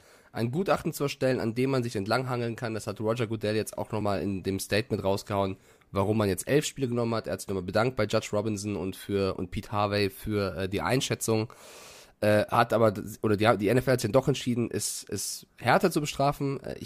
ein Gutachten zu erstellen, an dem man sich entlanghangeln kann. Das hat Roger Goodell jetzt auch nochmal in dem Statement rausgehauen warum man jetzt elf Spiele genommen hat. Er hat sich nochmal bedankt bei Judge Robinson und für und Pete Harvey für äh, die Einschätzung. Äh, hat aber, oder die, die NFL hat sich dann doch entschieden, es, es härter zu bestrafen. Äh,